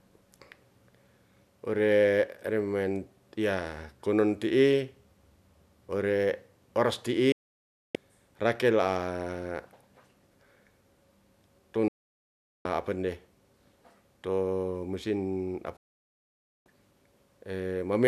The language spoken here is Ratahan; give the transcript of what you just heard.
Ore remen ya' konun ti'i ore oros ti'i rakel tu apane to mesin apa,